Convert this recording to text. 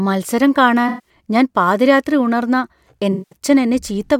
മത്സരം കാണാൻ ഞാൻ പാതിരാത്രി ഉണർന്നാ എന്‍റെ അച്ഛൻ എന്നെ ചീത്ത